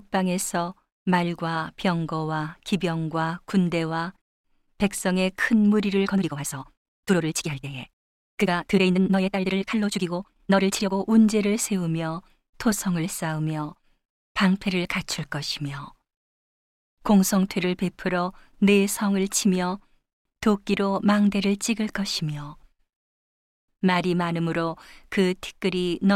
북방에서 말과 병거와 기병과 군대와 백성의 큰 무리를 거느리고 와서 두로를 치게 할 때에 그가 들에 있는 너의 딸들을 칼로 죽이고 너를 치려고 운제를 세우며 토성을 쌓으며 방패를 갖출 것이며 공성퇴를 베풀어 내 성을 치며 도끼로 망대를 찍을 것이며 말이 많음으로 그 티끌이